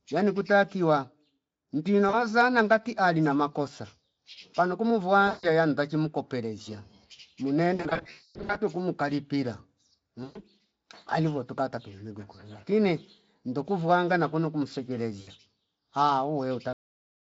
yani kutakiwa ndina wazana ngati ali na makosa pano kumu vwanjia yandachi mukopelezshia munene ngati ngatu kumu kalipila alivo tukata tuwe mego nkorera lakini nduku vwanga nakunu kumsekeleziya ahh uwe utala tumgogoro